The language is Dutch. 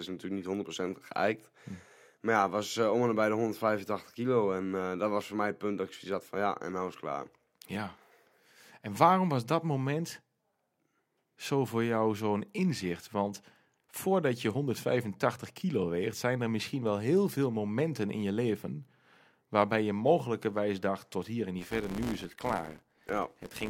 is natuurlijk niet 100% geëikt. Hm. Maar ja, was eh, om en bij de 185 kilo. En eh, dat was voor mij het punt dat ik zat van ja, en nou is klaar. Ja. En waarom was dat moment zo voor jou zo'n inzicht? Want voordat je 185 kilo weegt, zijn er misschien wel heel veel momenten in je leven waarbij je mogelijkerwijs dacht tot hier en niet verder, nu is het klaar. Ja. Het ging